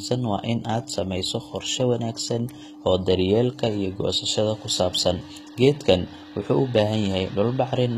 waa in aad samayso qorshe wanaagsan oo daryeelka iyo goosashada ku saabsan. Geedkan wuxuu u baahan yahay dhul bacrin